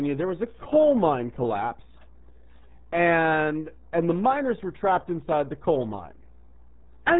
There was a coal mine collapse, and and the miners were trapped inside the coal mine. Oh